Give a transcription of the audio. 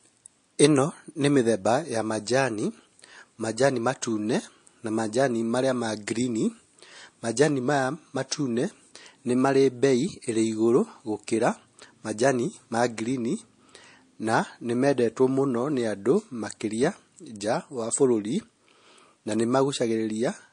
Ĩno nĩ mĩthemba ya majani , majani matune na majani maria ma green. Majani maya matune nĩmarĩ bei ĩrĩ igũrũ gũkĩra majani ma green na nĩmendetwo mũno nĩ andũ makĩria nja wa bũrũri na nĩmagucagĩrĩria